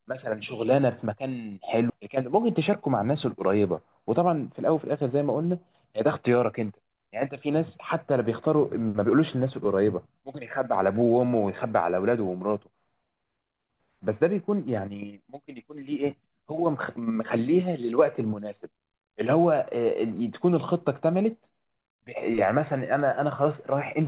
مثلا شغلانه في مكان حلو الكلام ده ممكن تشاركه مع الناس القريبه وطبعا في الاول وفي الاخر زي ما قلنا يعني ده اختيارك انت يعني انت في ناس حتى لا بيختاروا ما بيقولوش للناس القريبه ممكن يخبي على ابوه وامه ويخبي على اولاده ومراته بس ده بيكون يعني ممكن يكون ليه ايه هو مخ- مخليها للوقت المناسب اللي هو آه، ال- تكون الخطه اكتملت بح- يعني مثلا انا انا خلاص رايح